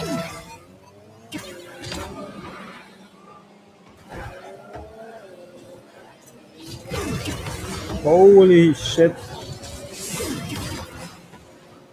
Holy shit.